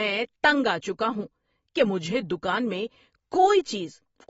میں تنگ آ چکا ہوں کہ مجھے دکان میں کوئی چیز